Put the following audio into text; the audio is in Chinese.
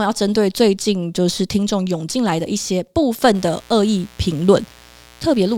要针对最近就是听众涌进来的一些部分的恶意评论，特别录